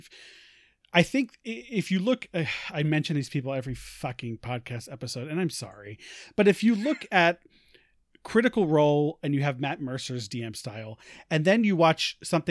I think if you look, uh, I mention these people every fucking podcast episode, and I'm sorry, but if you look at Critical Role and you have Matt Mercer's DM style, and then you watch something